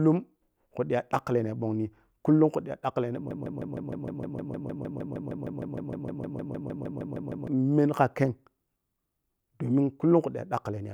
khu ƌiya dakkleni ɓongni meni kha khe domin kullum khu du ya dakkleni ya